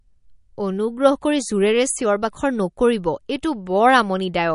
অনুগ্ৰহ কৰি জোৰেৰে চিঞৰ বাখৰ নকৰিব এইটো বৰ আমনিদায়ক।